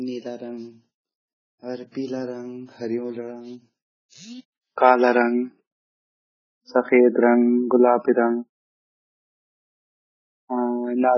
नीला रंग अर पीला रंग हरयु रंग काला रंग सफ़ीद रंग गुलाबी रंग अर